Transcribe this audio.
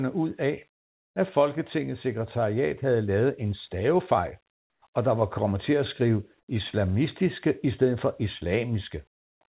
ud af, at Folketingets sekretariat havde lavet en stavefejl, og der var kommet til at skrive islamistiske i stedet for islamiske.